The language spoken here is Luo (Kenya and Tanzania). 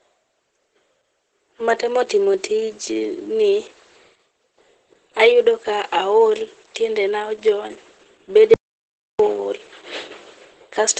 matemo timo tijni, ayudo ka aol tiende na ojony bede ol kasto